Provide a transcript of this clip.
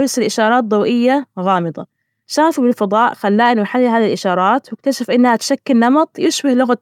يرسل إشارات ضوئية غامضة، شافوا بالفضاء خلاه انه يحلل هذي الإشارات واكتشف إنها تشكل نمط يشبه لغة